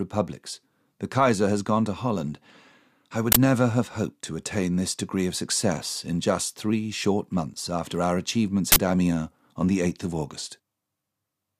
republics. The Kaiser has gone to Holland. I would never have hoped to attain this degree of success in just three short months after our achievements at Amiens on the 8th of August.